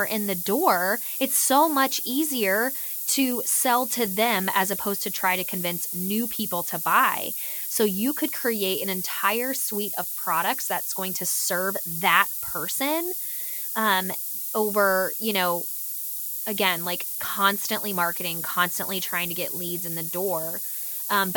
in the door, it's so much easier to sell to them as opposed to try to convince new people to buy. So you could create an entire suite of products that's going to serve that person um, over, you know, again, like constantly marketing, constantly trying to get leads in the door. Um, but